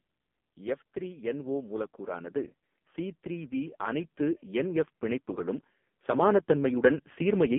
F three N O மூலக்கூறானது C three V அனைத்து N F பிணைப்புகளும் சமானத்தன்மையைுடன் சீர்மையைக்